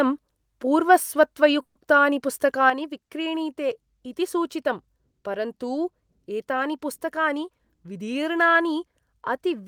पूर्वस्वत्वयुक्तानि पुस्तकानि विक्रीणीते इति सूचितम्, परन्तु एतानि पुस्तकानि विदीर्णानि, अतिविदलितानि